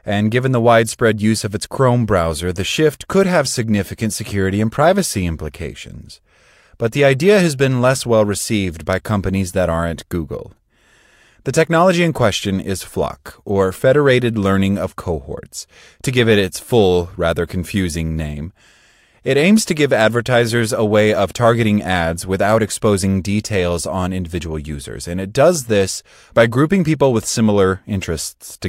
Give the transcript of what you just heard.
And given the widespread use of its Chrome browser, the shift could have significant security and privacy implications. But the idea has been less well received by companies that aren't Google. The technology in question is FLoC, or Federated Learning of Cohorts, to give it its full, rather confusing name. It aims to give advertisers a way of targeting ads without exposing details on individual users, and it does this by grouping people with similar interests